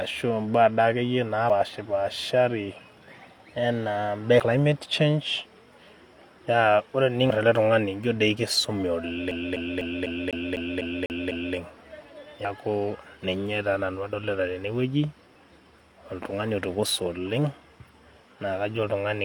ashu imbaa dakeyie napashipashari enaa imbaa climate change naa ore tening'orr ele tung'ani injio doi kisume oleng niaku ninye taa nanu adolita tenewueji oltung'uni otukuse oleng naa kajo oltung'ani